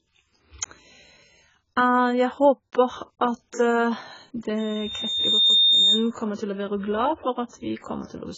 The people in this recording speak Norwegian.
Jeg håper at det greske befolkningen kommer til å være glad for at vi kommer til å